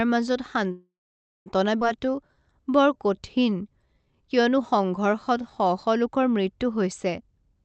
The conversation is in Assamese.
মাজত সান্ত্বনা পোৱাটো বৰ কঠিন কিয়নো সংঘৰ্ষত শ শ লোকৰ মৃত্যু হৈছে।